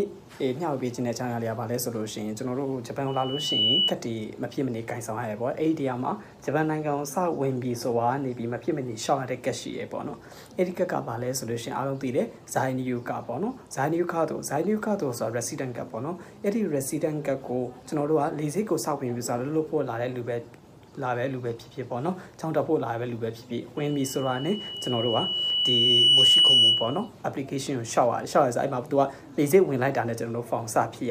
့အဲညှောက်ပေးခြင်းတဲ့အကြောင်းအရာလေးကဘာလဲဆိုလို့ရှိရင်ကျွန်တော်တို့ဂျပန်ကိုလာလို့ရှိရင်ကတိမဖြစ်မနေကင်ဆောင်ရတယ်ပေါ့အဲ့ဒီတရားမှာဂျပန်နိုင်ငံကိုစဝင်ပြီးဆိုတာနေပြီးမဖြစ်မနေရှောက်ရတဲ့ကက်ရှိရယ်ပေါ့နော်အဲ့ဒီကက်ကဘာလဲဆိုလို့ရှိရင်အားလုံးသိတယ်ဇိုင်းနီယူကာပေါ့နော်ဇိုင်းနီယူကာတို့ဇိုင်းနီယူကာတို့ဆိုတာ resident ကက်ပေါ့နော်အဲ့ဒီ resident ကက်ကိုကျွန်တော်တို့ကလေဆိပ်ကိုစောက်ပြင်ပြီးဆိုတော့လို့ပို့လာတဲ့လူပဲလာပဲလူပဲဖြစ်ဖြစ်ပေါ့နော်ချောင်းတက်ဖို့လာပဲလူပဲဖြစ်ဖြစ်ဝင်ပြီဆိုတာနဲ့ကျွန်တော်တို့ကဒီ Moshiko မူပေါ့နော် application ကိုရှောက်ရရှောက်ရဆိုအဲ့မှာသူကလေစိတ်ဝင်လိုက်တာနဲ့ကျွန်တော်တို့ form စဖြည့်